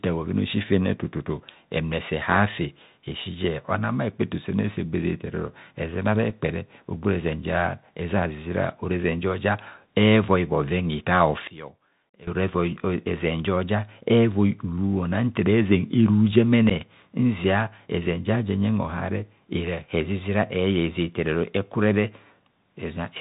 tar bhovena'osi fene tututu mme se har fe esi je mona bha hekpa eto jenne mmese gbeze etaero ezen ara ekperẹ ogbora ezen ja eza zi zira ora ezen jo ja evoi bhoven hitar ofi o, ora ezen joja evoi uru ona nta erezen eru jemene nzia ezen ja je enyen o har re era ezizira eyen eze taero ekurere. Ezen